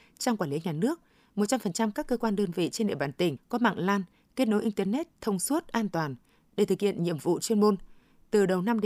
trong quản lý nhà nước, 100% các cơ quan đơn vị trên địa bàn tỉnh có mạng LAN, kết nối Internet thông suốt an toàn để thực hiện nhiệm vụ chuyên môn. Từ đầu năm đến